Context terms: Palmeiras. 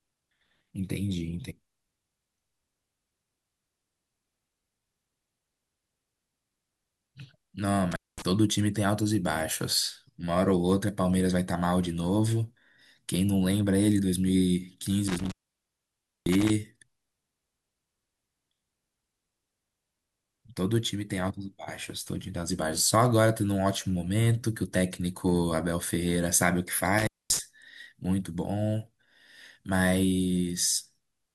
Entendi, entendi. Não, todo time tem altos e baixos. Uma hora ou outra, Palmeiras vai estar mal de novo. Quem não lembra ele, 2015, B. Todo time tem altos e baixos, todo time tem altos e baixos. Só agora tá num ótimo momento que o técnico Abel Ferreira sabe o que faz, muito bom, mas